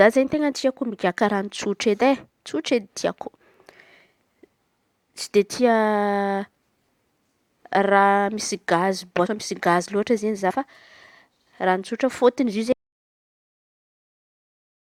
izen̈y ten̈a tiako migaka ran̈o tsotra edy e etsotra ny tiako. Tsy dia tia raha misy gazy boasaon misy gazy lôtra izen̈y za fa raha tsotra fôtony izy io izen̈y